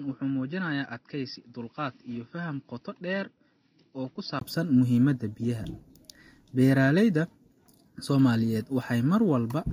wuxuu muujinayaa adkeysi, dulqaad iyo faham qoto dheer oo ku saabsan muhiimadda biyaha. Beeraleyda Soomaaliyeed waxay mar walba